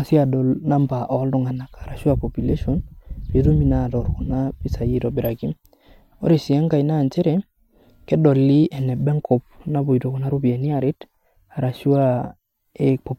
aadol namba oltunganak ashu a population, peetumi naa aatorr kuna pisai aitobiraki. Wore sii enkae naa nchere, kedoli eneba enkop napoito kuna ropiyiani aaret arashu a